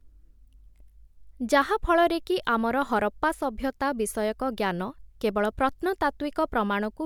ଯାହା ଫଳରେ କି, ଆମର ହରପ୍ପା ସଭ୍ୟତା ବିଷୟକ ଜ୍ଞାନ କେବଳ ପ୍ରତ୍ନତାତ୍ତ୍ୱିକ ପ୍ରମାଣକୁ